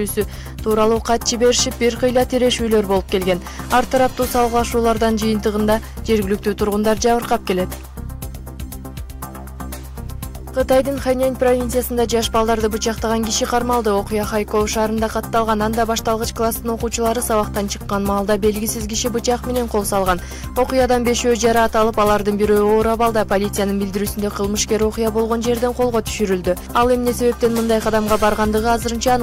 тууралуу кат жиберишип бир кыйла тирешүүлөр болуп келген ар тараптуу салгылашуулардан жыйынтыгында жергиликтүү тургундар жабыркап келет кытайдын ханянь провинциясында жаш балдарды бычактаган киши кармалды окуя хайкоу шаарында катталган анда башталгыч класстын окуучулары сабактан чыккан маалда белгисиз киши бычак менен кол салган окуядан бешөө жараат алып алардын бирөө оор абалда полициянын билдирүүсүндө кылмышкер окуя болгон жерден колго түшүрүлдү ал эмне себептен мындай кадамга баргандыгы азырынча